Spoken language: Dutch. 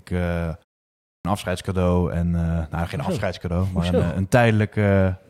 ik een afscheidscadeau en... nou, geen afscheidscadeau, maar een, een tijdelijke...